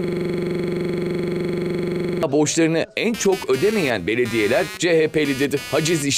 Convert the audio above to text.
borçlarını en çok ödemeyen belediyeler CHP'li dedi. Haciz